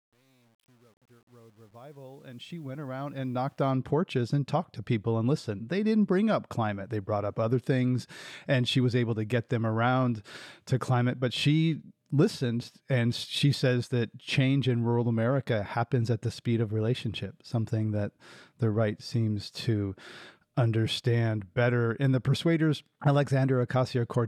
Maine. She wrote Dirt Road Revival and she went around and knocked on porches and talked to people and listened. They didn't bring up climate, they brought up other things, and she was able to get them around to climate. But she listened and she says that change in rural America happens at the speed of relationship, something that the right seems to understand better. In The Persuaders, Alexandria Ocasio